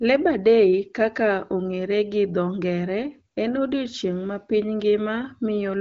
Labour day kaka ong`ere gi dho ngere en odiechieng` ma piny ngima miyo